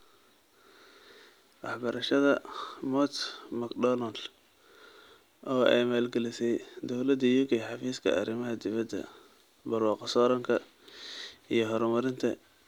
Waxbarashada (Mott McDonald) oo ay maalgelisay Dawladda UK Xafiiska Arrimaha Dibedda, Barwaaqo-sooranka iyo Horumarinta